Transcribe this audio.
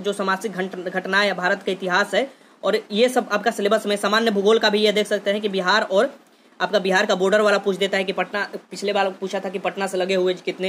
जो सामाजिक घट घटनाएँ है भारत का इतिहास है और ये सब आपका सिलेबस में सामान्य भूगोल का भी ये देख सकते हैं कि बिहार और आपका बिहार का बॉर्डर वाला पूछ देता है कि पटना पिछले बार पूछा था कि पटना से लगे हुए कितने